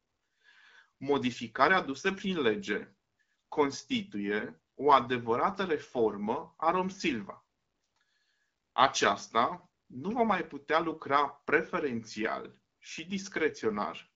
Modificarea adusă prin lege constituie o adevărată reformă a Romsilva. Aceasta nu va mai putea lucra preferențial și discreționar